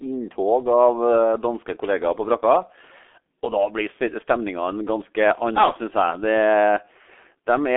inntog av øh, danske kollegaer på brakka. Og da blir En ganske annen, ja. syns jeg. Det, de